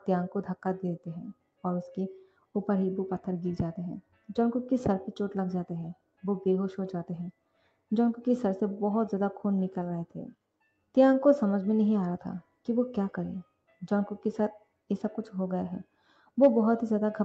त्यांग को धक्का दे देते हैं और उसके ऊपर ही वो पत्थर गिर जाते हैं जोंगकुक के सर पे चोट लग जाते हैं वो बेहोश हो जाते हैं जोंगकुक के सर से बहुत ज़्यादा खून निकल रहे थे त्यांग को समझ में नहीं आ रहा था कि वो क्या करे जोंगकुक के साथ ऐसा कुछ हो गया है वो बहुत ही ज़्यादा घबरा